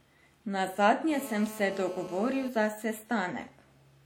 Nazadnje sem se dogovoril za sestanek.